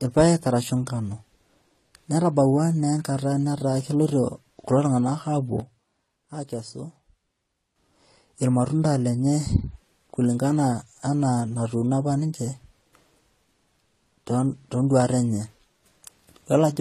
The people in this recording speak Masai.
irpaek ahu nkano netabakie taa enkata napoito kulo tunganak apuo akesu irmatunda lenye ana enatuuno ninch tonduat enyeidol ajo